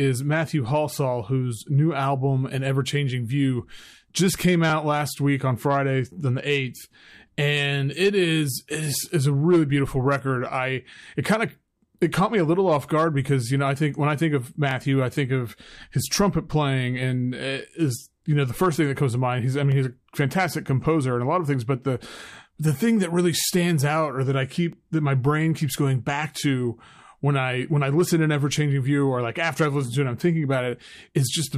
is Matthew Halsall, whose new album, An Ever Changing View, just came out last week on Friday, the 8th. And it is, it is, is a really beautiful record. I, it kind of it caught me a little off guard because you know I think when I think of Matthew, I think of his trumpet playing and uh, is you know the first thing that comes to mind. He's I mean he's a fantastic composer and a lot of things, but the the thing that really stands out or that I keep that my brain keeps going back to when I when I listen to Never Changing View or like after I've listened to it, I'm thinking about it is just the